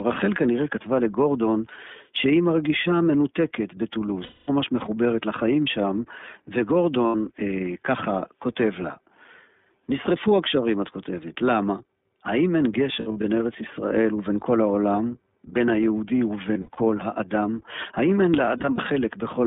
רחל כנראה כתבה לגורדון שהיא מרגישה מנותקת בטולוז, ממש מחוברת לחיים שם, וגורדון אה, ככה כותב לה: נשרפו הקשרים, את כותבת. למה? האם אין גשר בין ארץ ישראל ובין כל העולם? בין היהודי ובין כל האדם? האם אין לאדם חלק בכל